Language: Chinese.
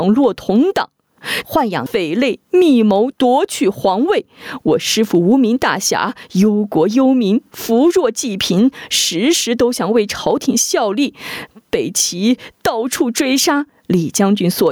络同党，豢养匪类，密谋夺取皇位。我师父无名大侠忧国忧民，扶弱济贫，时时都想为朝廷效力，北齐到处追杀。李将军所